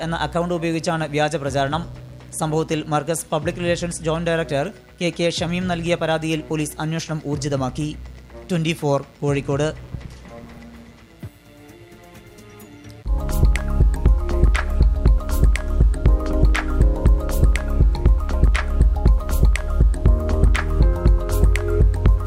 എന്ന അക്കൗണ്ട് ഉപയോഗിച്ചാണ് വ്യാജ പ്രചാരണം സംഭവത്തിൽ Markaz public relations joint director K K Shameem നൽകിയ പരാതിയിൽ പോലീസ് അന്വേഷണം ഊർജിതമാക്കി ട്വന്റി കോഴിക്കോട്